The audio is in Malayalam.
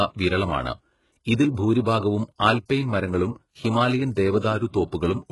വിരളമാണ്, ഇതിൽ ഭൂരിഭാഗവും ആൽപൈൻ മരങ്ങളും ഹിമാലയൻ ദേവദാരു തോപ്പുകളും